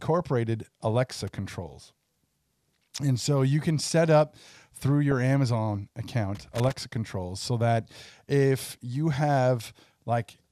incorporated Alexa controls. And so you can set up through your Amazon account Alexa controls so that if you have like